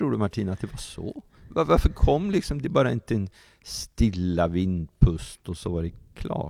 tror du Martina att det var så? Varför kom liksom det bara inte en stilla vindpust och så var det klart?